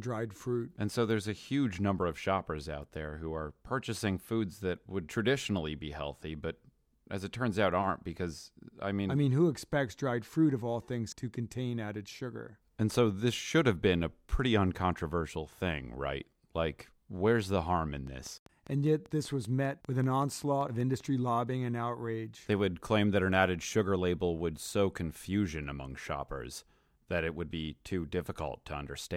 dried fruit. And so there's a huge number of shoppers out there who are purchasing foods that would traditionally be healthy, but as it turns out aren't because I mean I mean who expects dried fruit of all things to contain added sugar? And so this should have been a pretty uncontroversial thing, right? Like where's the harm in this? And yet, this was met with an onslaught of industry lobbying and outrage. They would claim that an added sugar label would sow confusion among shoppers that it would be too difficult to understand.